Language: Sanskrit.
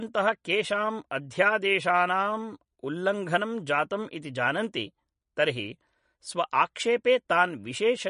भवन्तः केषाम् अध्यादेशानाम् उल्लङ्घनं जातम् इति जानन्ति तर्हि स्वआक्षेपे तान् विशेषतया